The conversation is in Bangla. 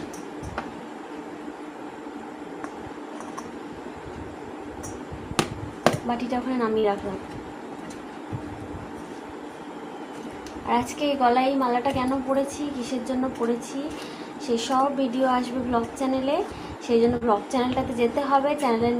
বাটিটা ওখানে নামিয়ে রাখলাম আর আজকে এই গলায় এই মালাটা কেন পরেছি কিসের জন্য পরেছি সেই সব ভিডিও আসবে ব্লগ চ্যানেলে সেই জন্য ব্লগ চ্যানেলটাতে যেতে হবে চ্যানেলের